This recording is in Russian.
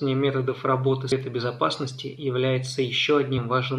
методов работы Совета Безопасности является еще одним важным